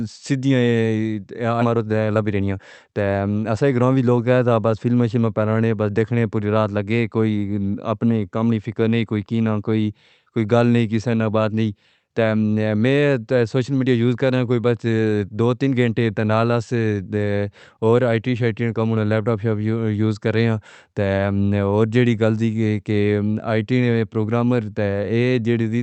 صدھیاں اے آی مرو تے لابرینیا تے اساں گراں وی لوگ بس فلمیں شیلمے پرانڈے بس دیکھنے پوری رات لگے کوئی اپنے کم نے فکر نئی کوئی کی نہ کوئی کوئی گل نئی قسسا نہ بات نئی تے میں تے سوسیال میڈیا یوس کاراں کوئی بس دو تین گھنٹے تے نال اسے اور آی ٹی شائی ٹی کم لپٹوپ یوس یوس کرے آں تے جیڈی گل دی کی کے آی ٹی پروگرمر تے ایے جیڈی